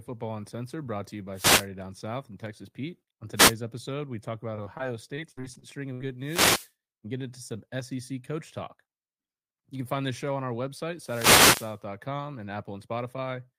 Football Uncensored, brought to you by Saturday Down South and Texas Pete. On today's episode, we talk about Ohio State's recent string of good news and get into some SEC coach talk. You can find this show on our website, SaturdayDownSouth.com, and Apple and Spotify.